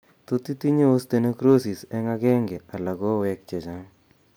Tot itinye osteonecrosis eng' aenge ala koweek chechang'